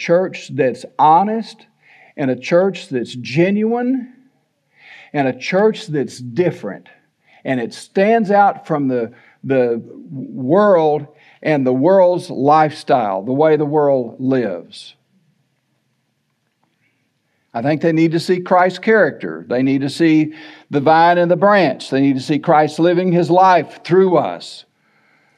church that's honest and a church that's genuine and a church that's different and it stands out from the, the world and the world's lifestyle, the way the world lives. I think they need to see Christ's character. They need to see the vine and the branch. They need to see Christ living his life through us.